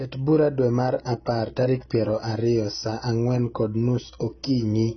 Ket bura dwe mar apar tarik piero ariyo saa ang'wen kod nus okinyi.